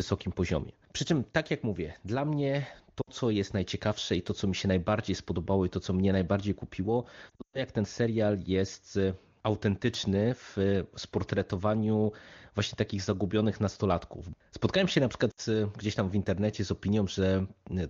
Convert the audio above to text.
wysokim poziomie. Przy czym, tak jak mówię, dla mnie to, co jest najciekawsze i to, co mi się najbardziej spodobało i to, co mnie najbardziej kupiło, to to, jak ten serial jest autentyczny w sportretowaniu właśnie takich zagubionych nastolatków. Spotkałem się na przykład z, gdzieś tam w internecie z opinią, że